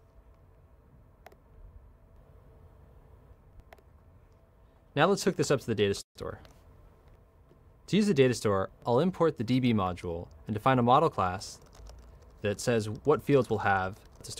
Now let's hook this up to the data store. To use the data store, I'll import the DB module and define a model class that says what fields we'll have to store